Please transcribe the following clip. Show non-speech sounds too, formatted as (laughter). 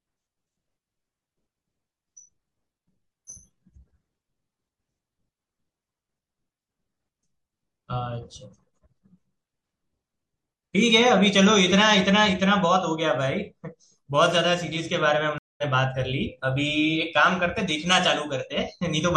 अच्छा ठीक है अभी चलो इतना इतना इतना बहुत हो गया भाई (laughs) बहुत ज्यादा सीरीज के बारे में हम बात कर ली अभी एक काम करते देखना चालू करते हैं (laughs) नहीं तो